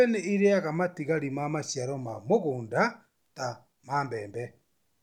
nĩ ĩriaga matigari ma maciaro ma mũgũnda ta ma mbembe.